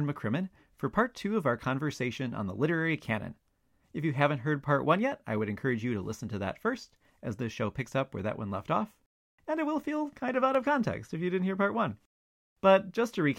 McCrimmon for part two of our conversation on the literary canon. If you haven't heard part one yet, I would encourage you to listen to that first, as this show picks up where that one left off, and it will feel kind of out of context if you didn't hear part one. But just to